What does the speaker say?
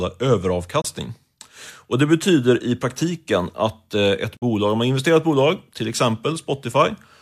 överavkastning. Och det betyder i praktiken att eh, ett bolag, om man investerar i ett bolag, till exempel Spotify,